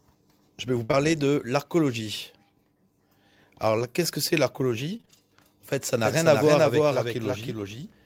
je vais vous parler de l'archéologie. Alors, qu'est-ce que c'est l'archéologie En fait, ça n'a rien à voir avec l'archéologie.